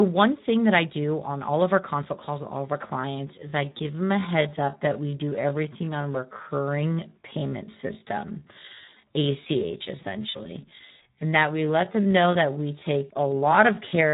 one thing that I do on all of our consult calls with all of our clients is I give them a heads up that we do everything on a recurring payment system, ACH essentially, and that we let them know that we take a lot of care